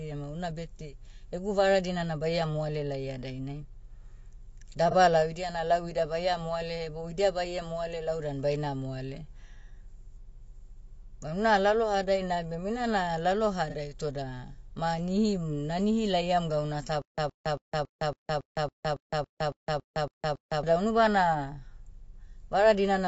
baiema una birthday, egu vara dinana baia moale laia dainai. Dabalao idiana lau ida baia moale hebou idia baie moale lau dan baina moale. Auna lalohadai na abiam unana lalohadai toda, ma nihim- nanihi laiam gauna ta dibada unubana, vara dinana